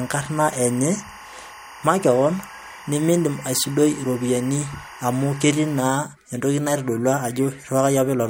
enkarna enye makewan nimiindim asudoi irropiyiani amuu ketii naa antoki naitodolua ajo irriwakaki apa ilo